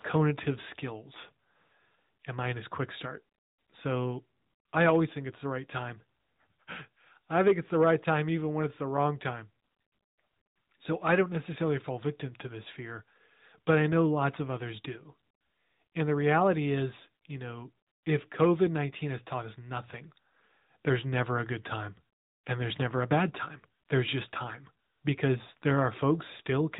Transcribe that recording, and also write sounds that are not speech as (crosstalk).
cognitive skills. And mine is quick start. So I always think it's the right time. (laughs) I think it's the right time, even when it's the wrong time. So I don't necessarily fall victim to this fear, but I know lots of others do. And the reality is, you know, if COVID 19 has taught us nothing, there's never a good time and there's never a bad time. There's just time because there are folks still